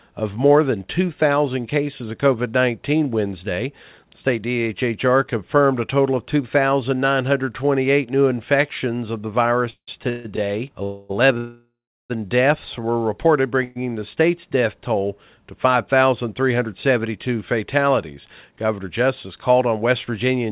of more than 2,000 cases of COVID 19 Wednesday. State DHHR confirmed a total of 2,928 new infections of the virus today. 11 deaths were reported, bringing the state's death toll to 5,372 fatalities. Governor Justice called on West Virginians